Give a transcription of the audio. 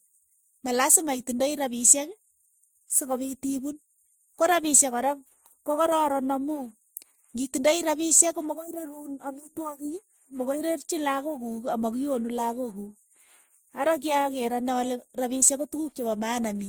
ma lasima itindoi rapishek, sikopiit ipuun, ko rapsishek kora ko kararan amu ngitindoi rapishek, ko mo koi reruun amitwogik, makoi rerchii lakook kuuk ama kionu lakook kuuk, ara kyakeer ane ale rapisheek ko tukuuk che pa maana